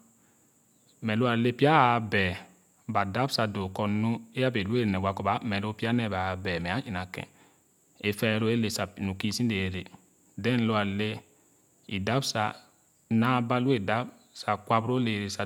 mɛ lo ale pya aabɛɛ ba dap sa doo kɔ nu e abee lu e nee waa kɔ ba mmɛ loo pya baa bɛɛn mɛ a ina keh efɛɛloo le sa nu kü so lɛɛn then lu ale e dap sa naaba lua dap sa kwa boro lɛɛlɛ sa